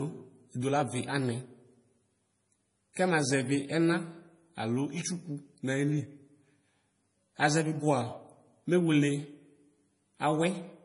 edolavi anɛ kɛmazɛvi ɛna alo itsʋkʋ nayili azɛvi bʋa mewele awɛ